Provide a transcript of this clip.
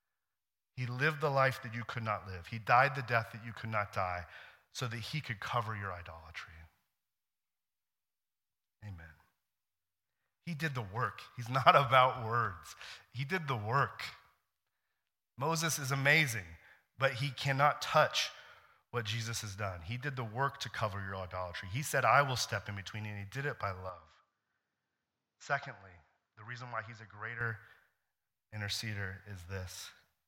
He lived the life that you could not live. He died the death that you could not die so that he could cover your idolatry. Amen. He did the work. He's not about words. He did the work. Moses is amazing, but he cannot touch what Jesus has done. He did the work to cover your idolatry. He said, I will step in between, and he did it by love. Secondly, the reason why he's a greater interceder is this